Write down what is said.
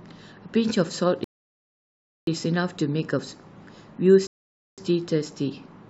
pinch of salt is enough to make A Veal Stew tasty